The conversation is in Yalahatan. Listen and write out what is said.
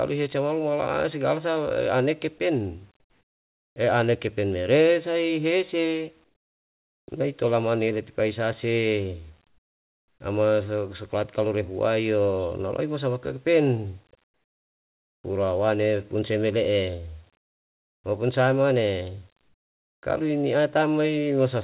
kalu hecawalu mo la'a segala sa ane kepen, e ane kepen mere sai hese lai tola manene tupaisase ama soklat kalo re huwai yo nolai mo sawa kepen. Purawane kunse me le'e, mo kunsae mane kalu ini atam mai wasa